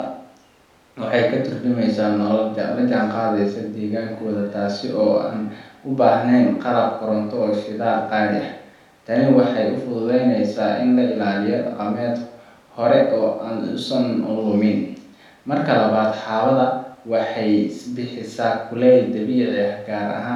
waxay katurjumeysa nolal lajan qadeysa tasi o u bahneen qalab Koronto o shidaal qali ah. Tani waxay ufududeyneysa in la ilaaliyo daqamed hore on an lumin. marka 2 xabada waxay bixiisa kuleyl dabici ah gar aahan